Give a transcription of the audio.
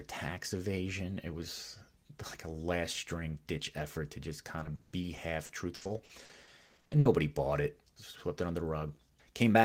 tax evasion. It was like a last string ditch effort to just kind of be half truthful. And nobody bought it, swept it under the rug. Came